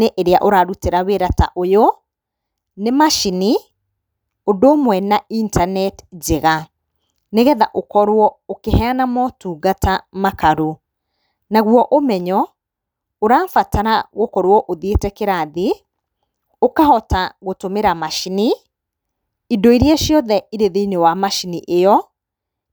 ĩrĩa ũrarutĩra wĩra ta ũyũ, nĩ macini ũndũ ũmwe na intaneti njega, nĩgetha ũkorwo ũkĩheana motungata makarũ. Naguo ũmenyo, ũrabatara gũkorwo ũthiĩte kĩrathi ũkahota gũtũmĩra macini, indo iria ciothe irĩ thĩiniĩ wa macini ĩyo